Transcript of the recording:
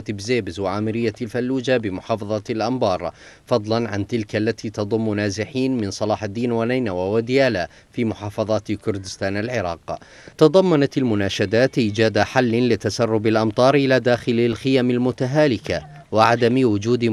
بزيبز وعامرية الفلوجة بمحافظة الأنبار فضلا عن تلك التي تضم نازحين من صلاح الدين ونينا ووديالا في محافظات كردستان العراق تضمنت المناشدات إيجاد حل لتسرب الأمطار إلى داخل الخيم المتهالكة وعدم وجود